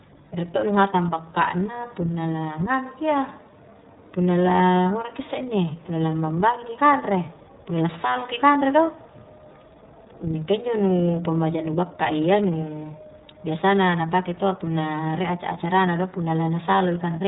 rie to nu hatang bakka na punna la nganu ki iya, punna la ngurki isse inni puna lambambangiki kanre, punna la salo ki kanre do' mingka injo nu pammaja nu bakka a iya nu biasana na pake tau punna rie aca-acarana do, punna lana asalo i kanrena